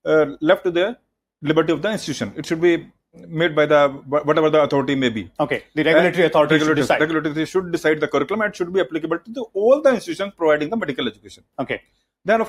uh, left to the liberty of the institution it should be made by the whatever the authority may be okay the regulatory authority should decide. regulatory should decide the curriculum and should be applicable to the, all the institutions providing the medical education okay then of